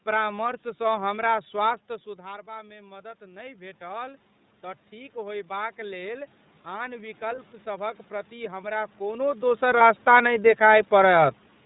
परामर्श सँ हमरा स्वास्थ्य सुधारबामे मदति नहि भेटल तँ ठीक होयबाक लेल आन विकल्प सभक प्रति हमरा कोनो दोसर रस्ता देखय पड़त।